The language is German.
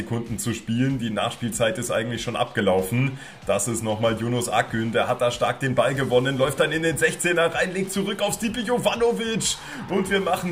Sekunden zu spielen. Die Nachspielzeit ist eigentlich schon abgelaufen. Das ist nochmal Yunus Akün. Der hat da stark den Ball gewonnen, läuft dann in den 16er rein, legt zurück auf Stipe Jovanovic. Und wir machen